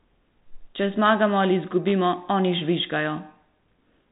Če zmagamo ali izgubimo, oni žvižgajo!